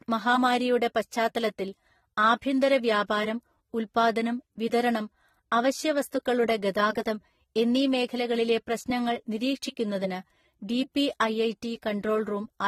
മഹാമാരിയുടെ പശ്ചാത്തലത്തിൽ ആഭ്യന്തര വ്യാപാരം, ഉത്പാദനം, വിതരണം, അവശ്യവസ്തുക്കളുടെ ഗതാഗതം എന്നീ മേഖലകളിലെ പ്രശ്നങ്ങൾ നിരീക്ഷിക്കുന്നതിന് ഡിപിഐഐടി കൺട്രോൾ റൂം